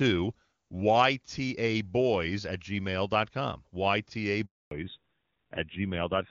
to ytaboys at gmail.com. ytaboys at gmail.com.